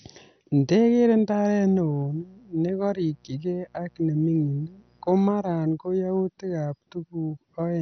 Ndegere ndaret ne woo ne korikyingee ak ne ming'in ko mara ko yautikab tuguk aeng